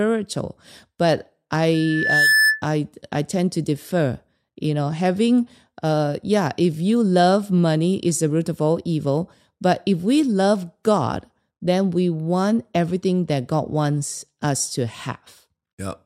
spiritual. But I, uh, I, I tend to defer. You know, having, uh, yeah, if you love money is the root of all evil. But if we love God, then we want everything that God wants us to have